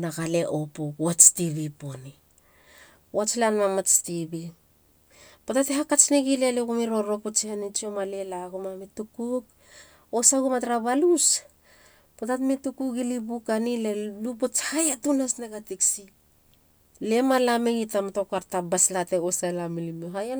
galie opug. watch tv poni. watch lanema mats tv. Poata te hakats negi lia legomi roro pouts laie hani tsiom ga lie laguma mi tkug. osa guma tara balus. poata temi tukugi lia i buka ni. lie lu pouts. hire tun hasnega taxi. lie ma lamegi ta motor car. ta bus la te osa mi limio. hire